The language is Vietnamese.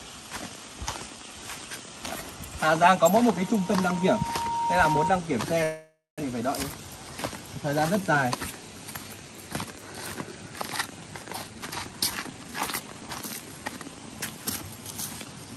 Hà Giang có mỗi một cái trung tâm đăng kiểm Nên là muốn đăng kiểm xe thì phải đợi Thời gian rất dài